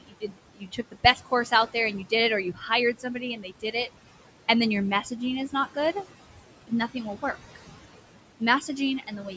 you did you took the best course out there and you did it or you hired somebody and they did it and then your messaging is not good nothing will work messaging and the way